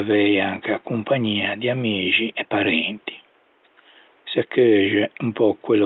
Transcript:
avei anche a compagnia di amixi e parenti. Se cheuxe quello